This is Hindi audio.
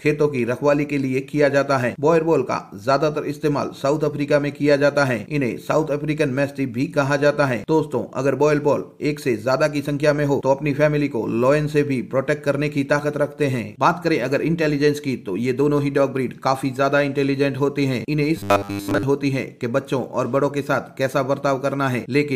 खेतों की रखवाली के लिए किया जाता है बॉयर बॉल का ज्यादातर इस्तेमाल साउथ अफ्रीका में किया जाता है इन्हें साउथ अफ्रीकन मैस्टिफ भी कहा जाता है दोस्तों अगर बॉयल बॉल एक से ज्यादा की संख्या में हो तो अपनी फैमिली को लॉयन से भी प्रोटेक्ट करने की ताकत रखते हैं बात करें अगर इंटेलिजेंस की तो ये दोनों ही डॉग ब्रीड काफी ज्यादा इंटेलिजेंट होती हैं इन्हें इस बात की समझ होती है कि बच्चों और बड़ों के साथ कैसा बर्ताव करना है लेकिन